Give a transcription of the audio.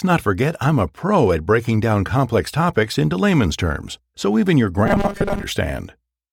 not forget, I'm a pro at breaking down complex topics into layman's terms, so even your grandma could understand.